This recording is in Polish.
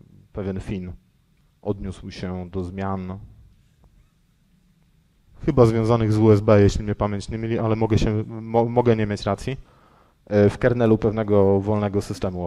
pewien Fin odniósł się do zmian, chyba związanych z USB, jeśli mnie pamięć nie mieli, ale mogę, się, mo, mogę nie mieć racji, e, w kernelu pewnego wolnego systemu